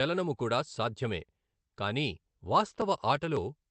చలనము కూడా సాధ్యమే, కానీ వాస్తవ ఆటలో